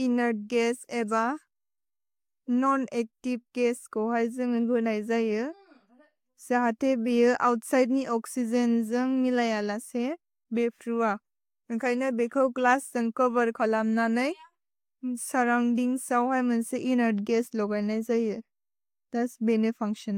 Inert gas एब non active gas ओ है जन्ग् इन्गो नै जये, सेहते बिअ ओउत्सिदे नि ओक्स्य्गेन् जन्ग् मिलय ल से बे फ्रुअ, करेन बेको ग्लस्स् जन्ग् चोवेर् कलम न नै, सुर्रोउन्दिन्ग् ओ है मन्से इनेर्त् गस् लोग नै जये, तस् बिने फुन्च्तिओनल्।